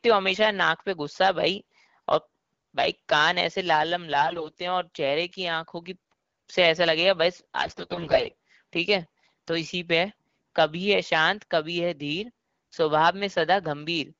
हो हमेशा नाक पे गुस्सा भाई और भाई कान ऐसे लालम लाल होते हैं और चेहरे की आंखों की से ऐसा लगेगा बस आज तो तुम गए ठीक है तो इसी पे है कभी है शांत कभी है धीर स्वभाव में सदा गंभीर